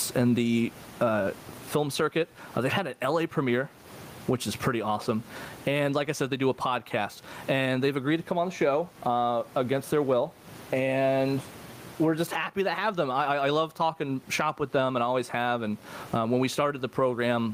in the uh, film circuit. Uh, they've had an LA premiere, which is pretty awesome. And like I said, they do a podcast, and they've agreed to come on the show uh, against their will. And we're just happy to have them. I, I love talking shop with them and always have. And um, when we started the program,